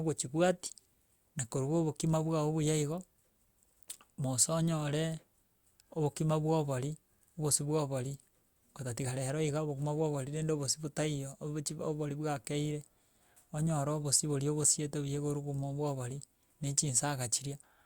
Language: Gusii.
nogochibwatia na koruga obokima bwago buya igo, moreso onyoree obokima bwa obori, obosie bwa obori, kotatiga rero iga obokuma bwa obori rende obosie botaiyo obochi obori bwakeire, onyore obosie bori obosiete buya iga oruge obokima bwa obori na chinsaga chiria